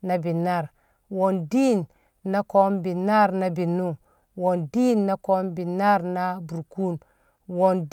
na bi̱nnaar. Wo̱n diin na ko̱o̱m- bi̱nnaar na bi̱nnṵng. Wo̱n diin na ko̱o̱m- bi̱nnaar na burkun. Wo̱n